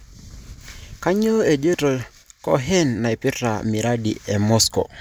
Kanyio ejoito Cohen naipirta mradi e Moscow?